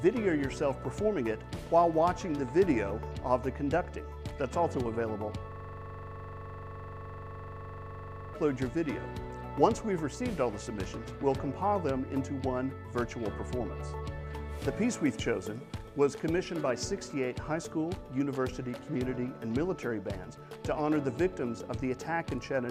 video yourself performing it while watching the video of the conducting. That's also available upload your video once we've received all the submissions, we'll compile them into one virtual performance. The piece we've chosen was commissioned by 68 high school, university, community, and military bands to honor the victims of the attack in